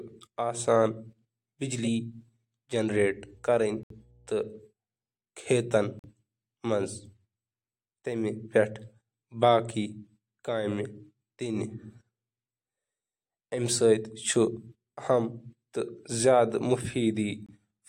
زراعتی شعبہٕ فراہم کرنہٕ خٲطرٕ بجلی پٲدٕ کرٕنۍ۔